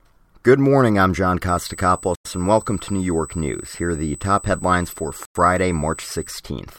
Good morning, I'm John Costacopoulos, and welcome to New York News. Here are the top headlines for Friday, March 16th.